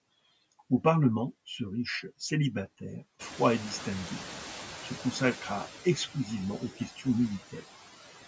Au Parlement, ce riche célibataire, froid et distingué, se consacra exclusivement aux questions militaires.